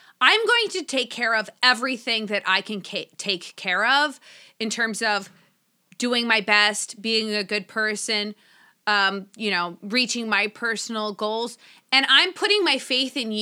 I'm going to take care of everything that I can ca- take care of in terms of doing my best, being a good person, um, you know, reaching my personal goals. And I'm putting my faith in